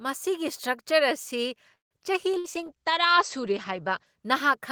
ꯃꯁꯤꯒꯤ ꯁꯇ꯭ꯔꯛꯆꯔ ꯑꯁꯤ ꯆꯍꯤ ꯂꯤꯁꯤꯡ ꯇꯔꯥ ꯁꯨꯔꯦ ꯍꯥꯏꯕ ꯅꯍꯥꯛ